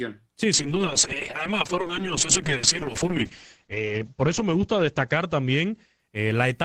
Sí, sin dudas. Eh, además, fueron años, eso hay que decirlo, Furby. Eh, por eso me gusta destacar también eh, la